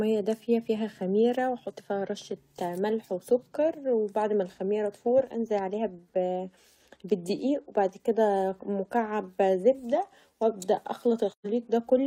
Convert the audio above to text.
مايه دافيه فيها خميره و احط فيها رشه ملح و سكر بعد ما الخميره تفور انزل عليها بالدقيق بعد كدا مكعب زبده و أبدا اخلط الخليط دا كله